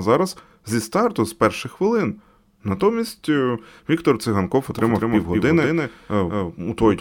зараз зі старту з перших хвилин. Натомість е, Віктор Циганков отримав півгодини е, у той